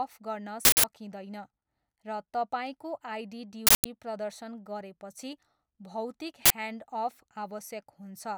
Of गर्न सकिँदैन र तपाईँको आईडी ड्युटी प्रदर्शन गरेपछि भौतिक ह्यान्डअफ आवश्यक हुन्छ।